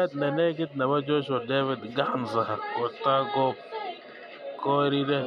nenegit nebo Joshua David Ghansa kotagubkorire.